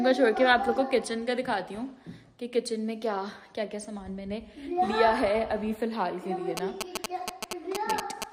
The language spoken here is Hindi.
का छोड़ के मैं आप लोग को किचन का दिखाती हूँ कि किचन में क्या क्या क्या सामान मैंने लिया है अभी फ़िलहाल के लिए ना वेट